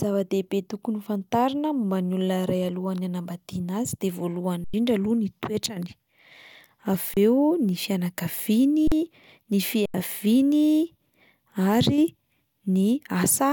zava-dehibe tokony fantarina momba ny olona iray alohan'ny anambadiana azy de voalohany indrindra aloha ny toetrany m, avy eo ny fianakaviany, ny fiaviany ary ny asa